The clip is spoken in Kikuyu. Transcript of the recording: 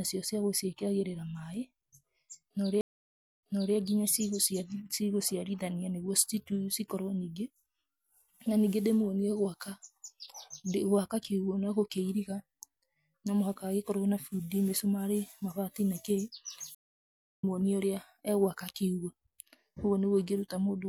nacio cia gũciĩkagĩrĩra maĩ, na ũrĩa nginya cigũciarithania nĩguo cikorwo nyingĩ. Na ningĩ ndĩmuonie gwaka kiugũ na gũkĩiriga, no mũhaka agĩkorwo na bundi, mĩcumarĩ, mabati na kĩĩ, ndĩmuonie ũrĩa egwaka kiugũ. Ũguo nĩguo ingĩruta mũndũ